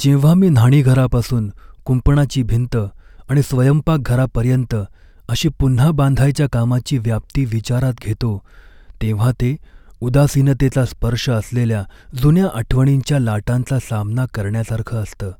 जेव्हा मी न्हाणीघरापासून कुंपणाची भिंत आणि स्वयंपाकघरापर्यंत, अशी पुन्हा बांधायच्या कामाची व्याप्ती विचारात घेतो, तेव्हा ते उदासीनतेचा स्पर्श असलेल्या जुन्या आठवणींच्या लाटांचा सामना करण्यासारखं असतं.